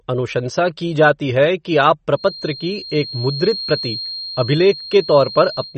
अनुशंसा की जाती है कि आप प्रपत्र की एक मुद्रित प्रति अभिलेख के तौर पर अपने